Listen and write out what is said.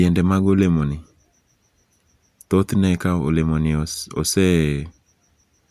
yiende mag olemo ni thoth ne ka olemo ni ose